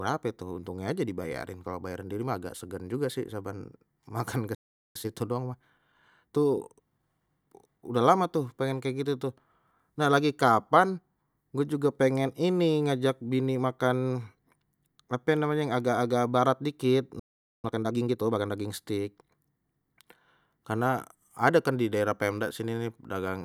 berapa itu untungnya aje dibayarin kalau bayar ndiri mah agak segen juga sih saban makan ke situ doang mah, tuh udah lama tuh pengen kayak gitu tuh nah lagi kapan gue juga pengen ini ngajak bini makan ape namanye yang agak-agak barat dikit makan daging gitu makan daging steak karena ada kan di daerah pemda sini nih dagang